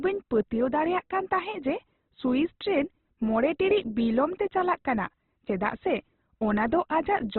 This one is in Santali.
ᱵᱟᱹᱧ ᱯᱟᱹᱛᱭᱟᱹᱣ ᱫᱟᱲᱮᱭᱟᱜ ᱠᱟᱱ ᱛᱟᱦᱮᱸᱜ ᱡᱮ ᱥᱩᱭᱤᱥ ᱴᱨᱮᱱ ᱕ ᱴᱤᱲᱤᱡ ᱵᱤᱞᱚᱢ ᱛᱮ ᱪᱟᱞᱟᱜ ᱠᱟᱱᱟ, ᱪᱮᱫᱟᱜ ᱥᱮ ᱚᱱᱟᱫᱚ ᱟᱡᱟᱜ